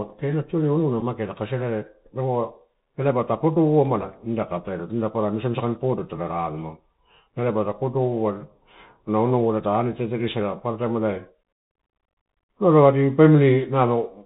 kee en tioni eh onouna mageala, kasi dapaua ela ta podouama nida madakatai. Nidapa papara misa misa kain podoma ta alo ela ba ta podoua ela onou ta ani teretere isala, paparataim umado adi family nalo